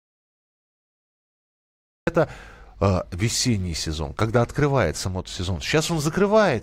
это а, весенний сезон, когда открывается мотосезон. Сейчас он закрывается.